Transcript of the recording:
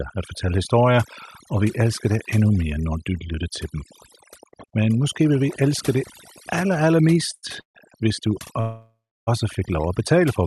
at fortælle historier, og vi elsker det endnu mere, når du lytter til dem. Men måske vil vi elske det aller, allermest, hvis du også fik lov at betale for dem en gang imellem.